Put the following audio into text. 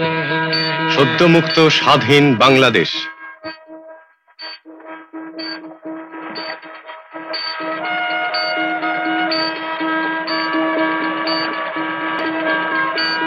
মুক্ত স্বাধীন বাংলাদেশ